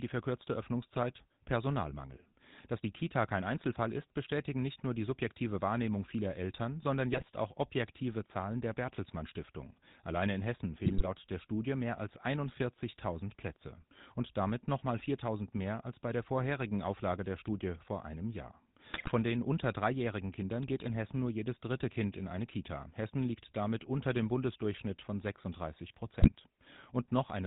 die verkürzte Öffnungszeit? Personalmangel. Dass die Kita kein Einzelfall ist, bestätigen nicht nur die subjektive Wahrnehmung vieler Eltern, sondern jetzt auch objektive Zahlen der Bertelsmann Stiftung. Alleine in Hessen fehlen laut der Studie mehr als 41.000 Plätze und damit nochmal 4.000 mehr als bei der vorherigen Auflage der Studie vor einem Jahr. Von den unter dreijährigen Kindern geht in Hessen nur jedes dritte Kind in eine Kita. Hessen liegt damit unter dem Bundesdurchschnitt von 36 Prozent. Und noch eine